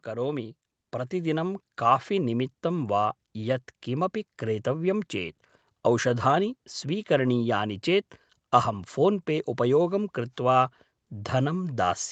करोमि प्रतिदिनं काफ़ि निमित्तं वा यत्किमपि क्रेतव्यं चेत् औषधानि स्वीकरणीयानि चेत् अहं फ़ोन् पे उपयोगं कृत्वा धनं दास्यामि